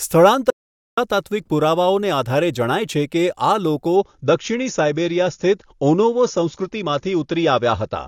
સ્થળાંતરના પુરાતાત્વિક પુરાવાઓને આધારે જણાય છે કે આ લોકો દક્ષિણી સાઈબેરિયા સ્થિત ઓનોવો સંસ્કૃતિમાંથી ઉતરી આવ્યા હતા.